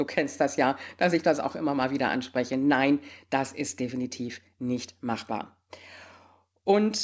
kennst das ja, dass ich das auch immer mal wieder anspreche. Nein, das ist definitiv nicht machbar. Und